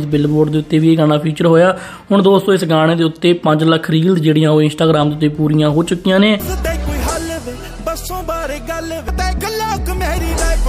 billboard ਦੇ ਉੱਤੇ ਵੀ ਇਹ ਗਾਣਾ ਫੀਚਰ ਹੋਇਆ ਹੁਣ ਦੋਸਤੋ ਇਸ ਗਾਣੇ ਦੇ ਉੱਤੇ 5 ਲੱਖ ਰੀਲ ਜਿਹੜੀਆਂ ਉਹ ਇੰਸਟਾਗ੍ਰam ਦੇ ਉੱਤੇ ਪੂਰੀਆਂ ਹੋ ਚੁੱਕੀਆਂ ਨੇ ਗੱਲ ਦੇਖ ਗੱਲੋਕ ਮੇਰੀ ਲਾਈਫ